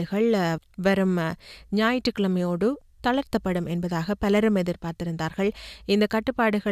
வரும் ஞாயிற்றுக்கிழமையோடு தளர்த்தப்படும் என்பதாக பலரும் எதிர்பார்த்திருந்தார்கள் இந்த கட்டுப்பாடுகளால்